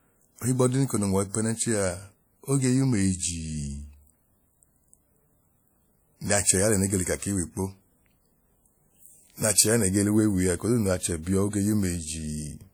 ohigbọdin eko nun w'ọipẹnẹnchẹa oge yum eyi jii n'achẹ ya lẹ ne ge l'ikaki w'ikpo n'achẹ yalẹ ne ge l'uwe wiyea eko doodu n'achẹ biọọ a oge yum eyi